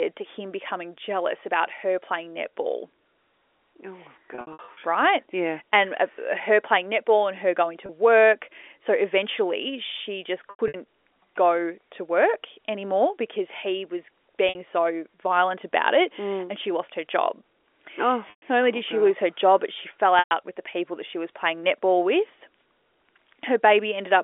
to him becoming jealous about her playing netball. Oh god. Right? Yeah. And uh, her playing netball and her going to work. So eventually she just couldn't go to work anymore because he was being so violent about it mm. and she lost her job. Oh. Not only did oh, she god. lose her job, but she fell out with the people that she was playing netball with. Her baby ended up